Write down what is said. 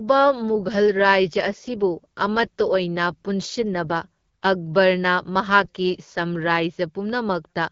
ꯃꯨꯘꯜ ꯔꯥꯖ꯭ꯌ ꯑꯁꯤꯕꯨ ꯑꯃꯠꯇ ꯑꯣꯏꯅ ꯄꯨꯟꯁꯤꯟꯅꯕ ꯑꯛꯕꯔꯅ ꯃꯍꯥꯛꯀꯤ ꯁꯝꯔꯥꯖ꯭ꯌ ꯄꯨꯝꯅꯃꯛꯇ